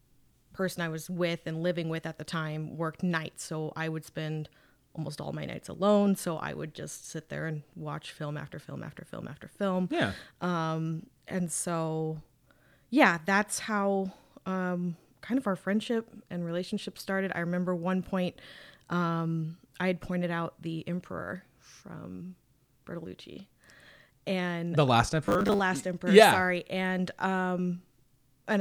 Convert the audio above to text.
person I was with and living with at the time worked nights. So I would spend almost all my nights alone. So I would just sit there and watch film after film after film after film. Yeah. Um, and so, yeah, that's how um, kind of our friendship and relationship started. I remember one point um, I had pointed out the emperor from Bertolucci. And The Last Emperor? The Last Emperor, yeah. sorry. And um and